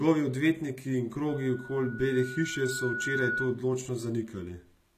Njegovi odvetniki in krogi okoli Bele hiše so včeraj to odločno zanikali.